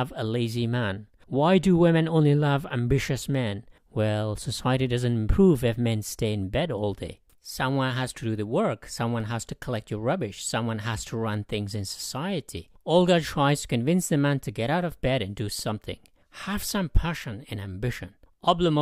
love a lazy man? Why do women only love ambitious men? Well, society doesn't improve if men stay in bed all day. Someone has to do the work, someone has to collect your rubbish, someone has to run things in society. Olga tries to convince the man to get out of bed and do something. Have some passion and ambition. Oblomov